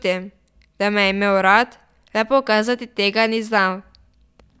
čutim, da me je imel rad, le pokazati tega ni znal.